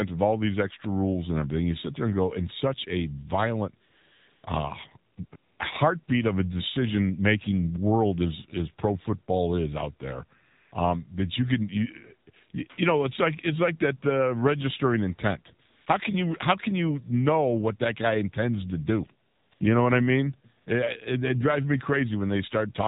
of all these extra rules and everything, you sit there and go, in such a violent uh, heartbeat of a decision making world as as pro football is out there, um, that you can you, you know it's like it's like that uh, registering intent. How can you how can you know what that guy intends to do? You know what I mean? It, it, it drives me crazy when they start